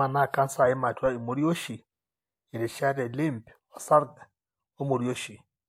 kemaana canser aim atua imorioshi, irishat elymph osarg; ol-morioshi.